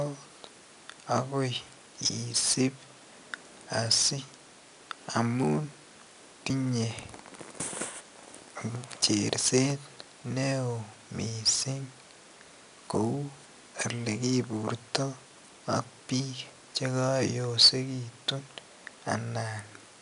agoi isib asi amun tinye cherset neo mising kou ole kiburto ak bik che koyosekitun anan